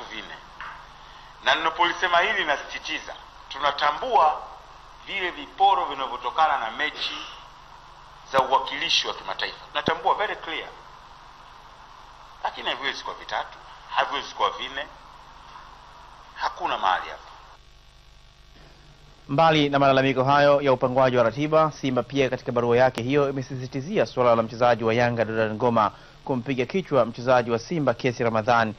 vine Na ninapolisema hili nasisitiza, tunatambua vile viporo vinavyotokana na mechi za uwakilishi wa kimataifa, tunatambua very clear lakini haviwezi kuwa vitatu, haviwezi kuwa vinne. Hakuna mahali hapo. Mbali na malalamiko hayo ya upangwaji wa ratiba, Simba pia katika barua yake hiyo imesisitizia suala la mchezaji wa Yanga Dodan Ngoma kumpiga kichwa mchezaji wa Simba Kesi Ramadhan